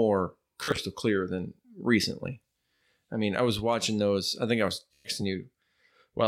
more crystal clear than recently. I mean, I was watching those, I think I was texting you while